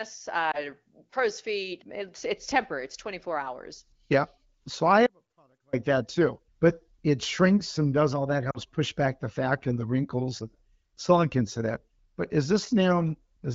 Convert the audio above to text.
uh, crow's feet. It's, it's temper, it's 24 hours. Yeah. So I like that too, but it shrinks and does all that, helps push back the fat and the wrinkles and can to that. But is this now, is